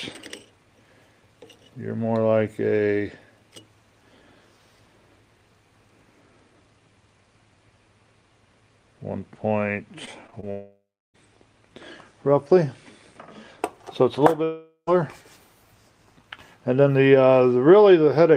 you're more like a one point one roughly so it's a little bit smaller. And then the, uh, the really the headache